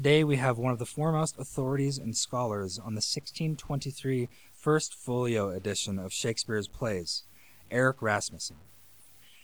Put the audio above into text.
Today we have one of the foremost authorities and scholars on the 1623 First Folio edition of Shakespeare's plays, Eric Rasmussen.